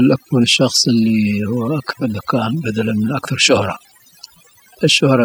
أكون الشخص اللي أكثر ذكاء بدلا من أكثر شهرة. الشهرة